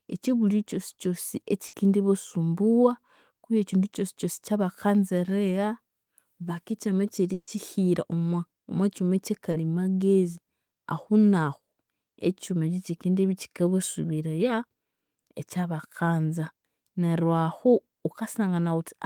ekyibulyo kyosikyosi ekyikendibasumbugha kwihi ekyindu kyosikyosi ekyabakanza erigha, bakandikyamikwakyihira omwa omwakyuma ekyakalimagezi. Ahunahu ekyuma ekyi kyikendibya ikyikabasubiraya ekyabakanza. Neryo ahunahu ghukasangana ghuthi